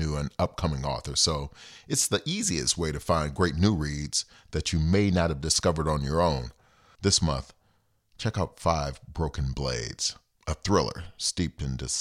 new and upcoming authors, so it's the easiest way to find great new reads that you may not have discovered on your own. This month, check out Five Broken Blades, a thriller steeped in